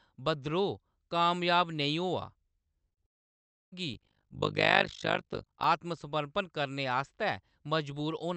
बद्रोह कामयाब नेईं होआ गी बगैर शर्त आत्मसमर्पण करने आस्तै मजबूर होना